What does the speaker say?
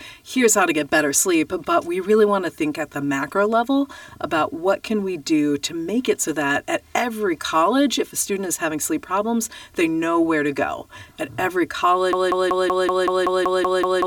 here's how to get better sleep but we really want to think at the macro level about what can we do to make it so that at every college if a student is having sleep problems they know where to go at every college